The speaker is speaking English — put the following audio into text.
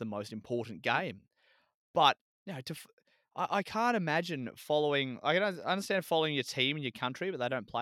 the most important game, but you know, to I, I can't imagine following. I can understand following your team in your country, but they don't play